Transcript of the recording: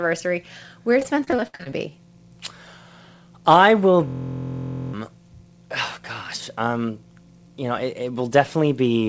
anniversary, where's Spencer Liff going to be? I will um, oh gosh, um, you know, it, it, will definitely be,